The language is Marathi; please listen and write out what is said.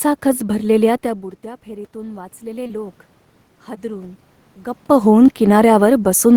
खचाखच भरलेल्या त्या बुडत्या फेरीतून वाचलेले लोक हादरून गप्प होऊन किनाऱ्यावर बसून